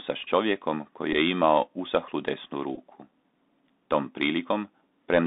s čovjekom koji je imao usahlu desnu ruku. Tom prilikom, premda